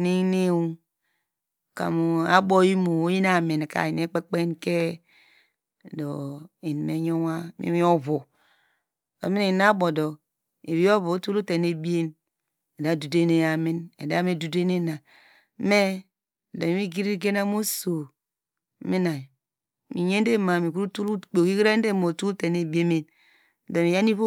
hine, kamu abow emo, oyi amin ka eni mekpekpanke do me yowa miwin ovu, do mina inunu abodo, ewei ovo etol tenu ebiye meda dodene amin, medo igiri ginam oso mina ukpe ohihirade ma- a oyitul tenu ebiyemeni do miyaw nu